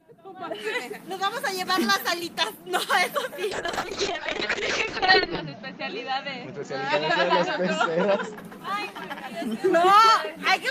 Nos vamos a llevar las alitas. No, eso sí, no se lleven. Hay que decir que son las especialidades. Especialidades de las peceras. no, hay que